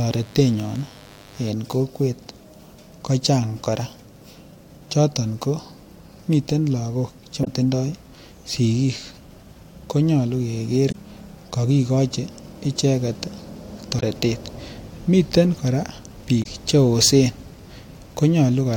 toretenyon en kokwet kochang kora miten lagok Che matindoi sigik ko nyolu keger kakigochi icheget toretet miten kora bik Che oosen ko nyolu